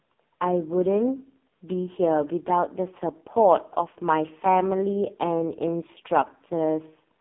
I wouldn't be here without the support of my family and instructors